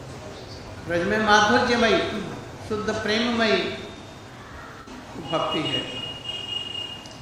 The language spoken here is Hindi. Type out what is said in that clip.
ब्रज में माधुर्यमयी शुद्ध प्रेममयी भक्ति है